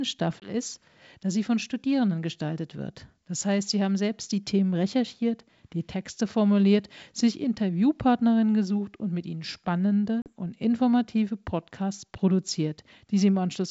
Staffel ist, dass sie von Studierenden gestaltet wird. Das heißt, sie haben selbst die Themen recherchiert, die Texte formuliert, sich Interviewpartnerinnen gesucht und mit ihnen spannende und informative Podcasts produziert, die sie im Anschluss